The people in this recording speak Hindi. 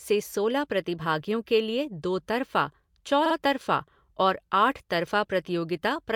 से सोलह प्रतिभागियों के लिए दो तरफ़ा, चौतरफ़ा और आठ तरफ़ा प्रतियोगिता